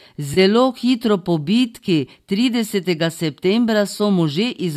Zelo hitro po bitki, tridesetega septembra, so mu že